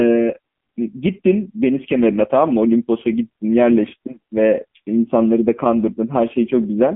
Ee, gittin deniz kenarına tamam mı? Olimpos'a gittin, yerleştin ve işte insanları da kandırdın. Her şey çok güzel.